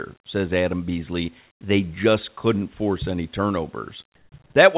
says Adam Beasley. They just couldn't force any turnovers. That